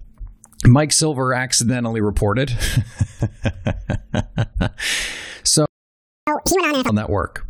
Mike Silver accidentally reported. so he went on NFL Network